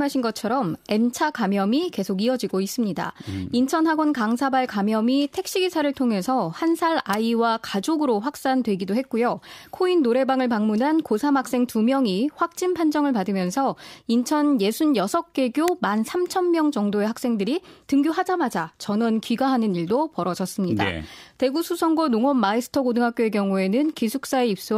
것처럼 M차 감염이 계속 이어지고 있습니다. 음. 인천 학원 강사발 감염이 택시기사를 통해서 한 살 아이와 가족으로 확산되기도 했고요. 코인 노래방을 방문한 고3 학생 2명이 확진 판정을 받으면서 인천 66개 교 13,000명 정도의 학생들이 등교하자마자 전원 귀가하는 일도 벌어졌습니다. 네. 대구 수성고 농업 마이스터 고등학교의 경우에는 기숙사에 입소한